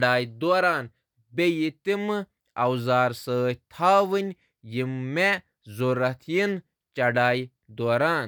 منٛز مدد۔